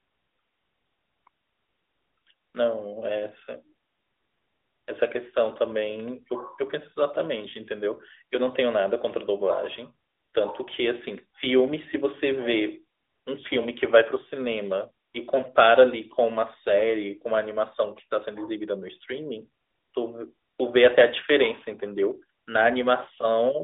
Não, essa essa questão também, eu, eu penso exatamente, entendeu? Eu não tenho nada contra dublagem, tanto que assim, filme, se você vê um filme que vai pro cinema e compara ali com uma série, com uma animação que está sendo exibida no streaming, tu, tu vê até a diferença, entendeu? Na animação,